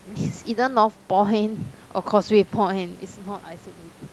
it's either Northpoint or Causeway Point it's not isolated